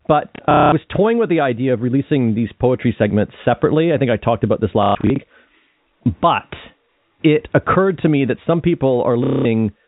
but uh, I was toying with the idea of releasing these poetry segments separately. I think I talked about this last week, but it occurred to me that some people are listening